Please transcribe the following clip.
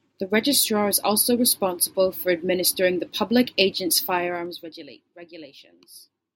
The Registrar is also responsible for administering the "Public Agents Firearms Regulations".